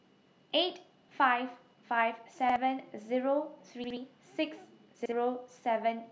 eight five five seven Zero three six Zero seven